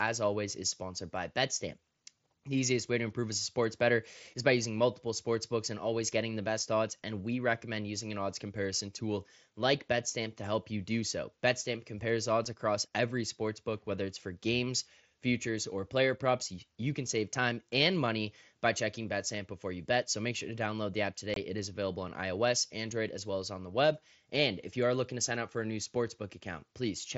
as always, is sponsored by Betstamp. The easiest way to improve as a sports better is by using multiple sports books and always getting the best odds. And we recommend using an odds comparison tool like Betstamp to help you do so. Betstamp compares odds across every sports book, whether it's for games, futures, or player props. You can save time and money by checking Betstamp before you bet. So make sure to download the app today. It is available on iOS, Android, as well as on the web. And if you are looking to sign up for a new sportsbook account, please